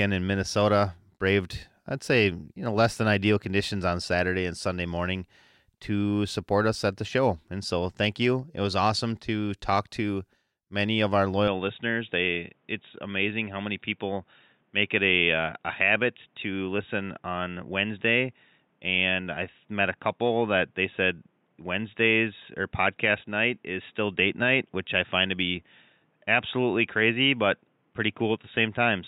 in Minnesota, braved, I'd say, you know, less than ideal conditions on Saturday and Sunday morning to support us at the show. And so thank you. It was awesome to talk to many of our loyal listeners. They it's amazing how many people make it a uh, a habit to listen on Wednesday. And I th- met a couple that they said Wednesdays or podcast night is still date night, which I find to be absolutely crazy, but pretty cool at the same time.